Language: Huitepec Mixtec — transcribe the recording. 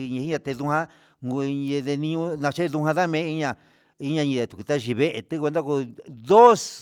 kiuña teña'a ngon ndenenió nachí chendua nameyi'a, iña'a yuku na'a chivee ketekuando dos